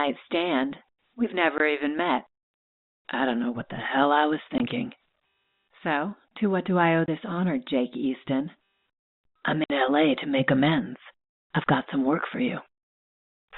night stand. We've never even met. I don't know what the hell I was thinking. So, to what do I owe this honor, Jake Easton? I'm LA to make amends. I've got some work for you.